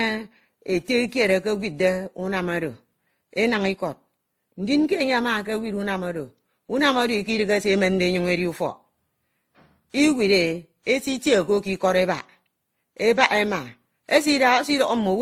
ete kied ekewidde unam oro enan ikọd, ndin ke enye ama ekewied unam oro unam oro ikidighe se emeode enyoñ edi ufọk. Iwid e esitie ke ke ikọd ebak, ebak ema esidoho mme ewu